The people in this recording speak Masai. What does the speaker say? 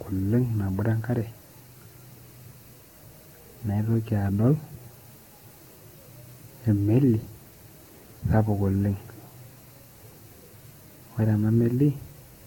oleng nabore enkare naitoki adol emeli sapuk oleng ore ena meli